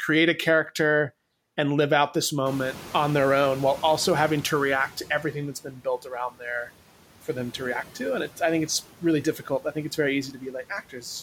create a character and live out this moment on their own while also having to react to everything that's been built around there for them to react to. And I think it's really difficult. I think it's very easy to be like actors,